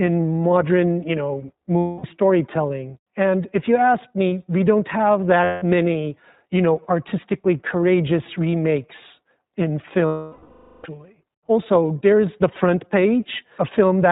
in modern, you know, movie storytelling. And if you ask me, we don't have that many, you know, artistically courageous remakes in film, actually. Also, there's The Front Page, a film